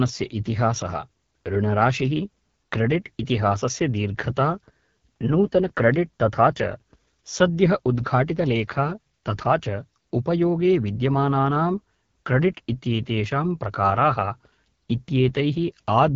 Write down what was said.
इतिहासः, ऋणराशिः, क्रेडिट् इतिहासस्य दीर्घता, नूतनक्रेडिट् तथा च सद्यः उद्घाटितलेखा तथा च उपयोगे विद्यमानानां क्रेडिट् इत्येतेषां प्रकाराः इत्येतैः